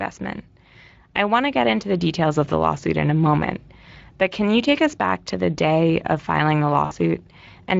divestment. I want to get into the details of the lawsuit in a moment, but can you take us back to the day of filing the lawsuit and